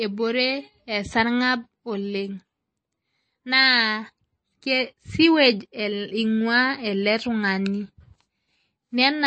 ebore esargab oleng naa sewage ingua ele tung'ani